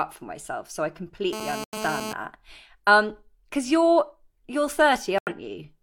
up for myself. So I completely understand that. Um, cause you're, you're 30, aren't you?